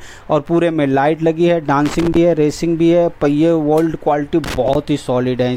और पूरे में लाइट लगी है डांसिंग भी है रेसिंग भी है पहिए वर्ल्ड क्वालिटी बहुत ही सॉलिड है